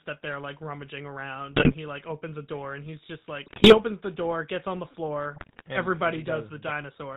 that they're like rummaging around, and he like opens a door, and he's just like he opens the door, gets on the floor. And everybody does, does, the dinosaur.